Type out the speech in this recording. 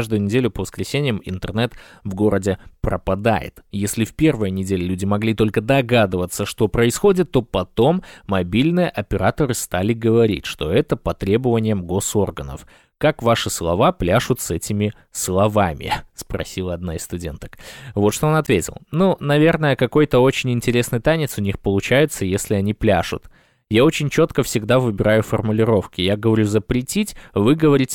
каждую неделю по воскресеньям интернет в городе пропадает. Если в первой неделе люди могли только догадываться, что происходит, то потом мобильные операторы стали говорить, что это по требованиям госорганов как ваши слова пляшут с этими словами?» — спросила одна из студенток. Вот что он ответил. «Ну, наверное, какой-то очень интересный танец у них получается, если они пляшут. Я очень четко всегда выбираю формулировки. Я говорю «запретить», вы говорите